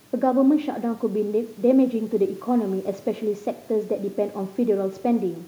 a government shutdown could be damaging to the economy especially sectors that depend on federal spending